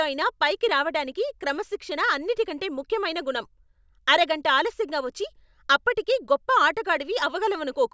అయినా పైకి రావటానికి క్రమశిక్షణ అన్నిటికంటే ముఖ్యమైన గుణం. అరగంట ఆలస్యంగా వచ్చి, అప్పటికీ గొప్ప ఆటగాడివి అవగలవనుకోకు.